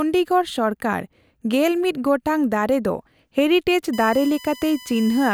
ᱪᱚᱱᱰᱤᱜᱚᱲ ᱥᱚᱨᱠᱟᱨᱯᱮᱜᱮᱞᱢᱤᱛ ᱜᱚᱴᱟᱝ ᱫᱟᱨᱮ ᱫᱚ ᱦᱮᱨᱤᱴᱮᱡ ᱫᱟᱨᱮ ᱞᱮᱠᱟᱛᱮᱭ ᱪᱤᱱᱦᱟᱹ